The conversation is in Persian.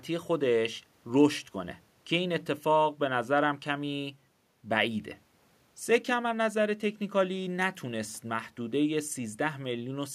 خودش رشد کنه که این اتفاق به نظرم کمی بعیده سکه کمر نظر تکنیکالی نتونست محدوده 13 میلیون و